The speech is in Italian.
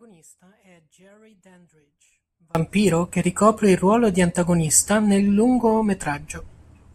protagonista vampiro che ricopre il ruolo di antagonista nel lungometraggio.